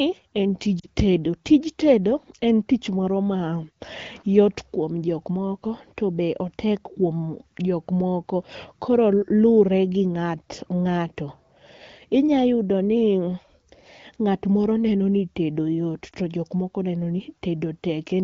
en tij tedo. Tij tedo en tich moro ma yot kuom jok moko to otek kuom jok moko. Koro luore gi ng'ato be ng'ato. Inya yudo ni ng'at moro neno ni tedo yot to jok moko neno ni tedo tek en